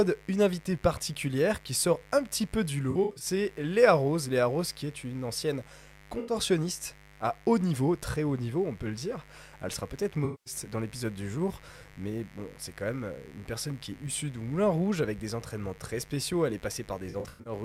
une invitée particulière qui sort un petit peu du lot. C'est Léa Rose. Léa Rose, qui est une ancienne contorsionniste à haut niveau, très haut niveau, on peut le dire. Elle sera peut-être modeste dans l'épisode du jour, mais bon, c'est quand même euh, une personne qui est issue du Moulin Rouge avec des entraînements très spéciaux. Elle est passée par des entraîneurs